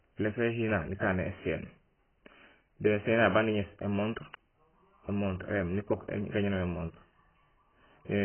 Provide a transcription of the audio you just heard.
waan épinémama